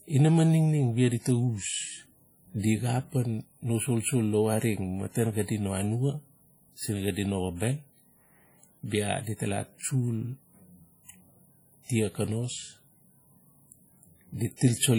inaman ningning bia di ta uus; di xaa pan no solsol lawareng maten xadi no anua siin xadi no xobel. Bia di ta la tsul tia konos di tiltsoli